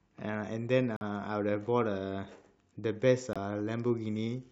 ya and then uh I would have bought a the best uh lamborghini